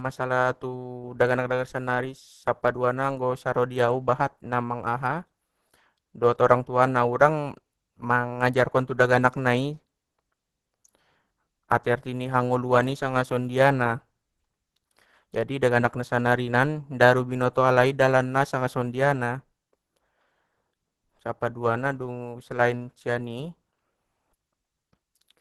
masalah tu daganak daganak sannari, sapaduana anggo saro diau bahat na mang aha? Dot orang tuana urang, mangajarkon tu daganak nai, arti arti hangoluan i sanga songondiana, jadi daganak na sannarinan inda aru binoto alai dalanna sanga songondiana!, sapaduana dung selain sian i,